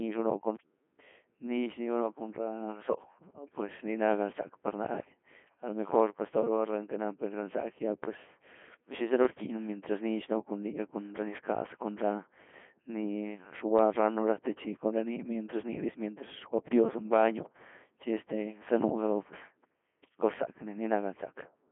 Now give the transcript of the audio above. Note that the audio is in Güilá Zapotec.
nix ru nú cun, nix dis ru cun ra zó’h pues ni na galzack par náre, a lo mejor par ztó’h raba rëny ca nany per galzack gy’a pues xizaru rquinyw mientras nix nú cun liga cun ra ni rckazu cun ra ni rgwa ranu rathe chí, cun ra ni, mientras ni dis, mientras rguap dios’u mbanyw, tchi este zanú gagu, pues cos sack ni, nii ni ná galzack.